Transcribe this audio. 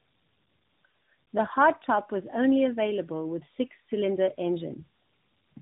The hardtop was only available with six-cylinder engines.